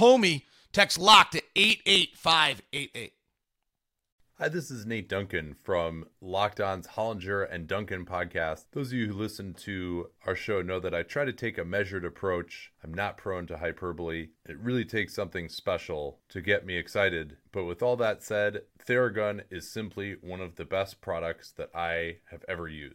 Homie. Text LOCK to 88588. Hi, this is Nate Duncan from Locked On's Hollinger and Duncan podcast. Those of you who listen to our show know that I try to take a measured approach I'm not prone to hyperbole. It really takes something special to get me excited. But with all that said, Theragun is simply one of the best products that I have ever used.